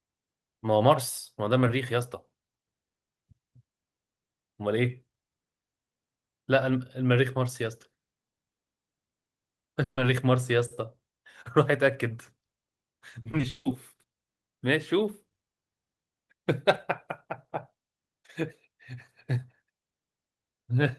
ما هو مارس ما هو ده مريخ يا اسطى امال ايه لا الم- المريخ مارس يا اسطى المريخ مارس يا اسطى روح اتأكد نشوف ماشي شوف